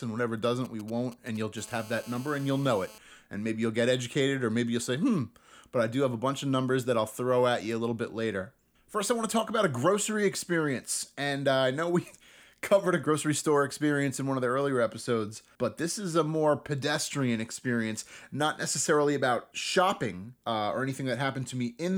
and whatever doesn't we won't. And you'll just have that number and you'll know it. And maybe you'll get educated or maybe you'll say, hmm. But I do have a bunch of numbers that I'll throw at you a little bit later. First, I want to talk about a grocery experience. And uh, I know we covered a grocery store experience in one of the earlier episodes, but this is a more pedestrian experience, not necessarily about shopping uh, or anything that happened to me in